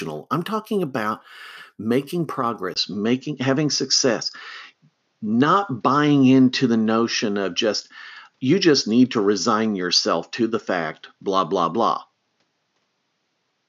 I'm talking about making progress, making having success, not buying into the notion of just you just need to resign yourself to the fact blah blah blah.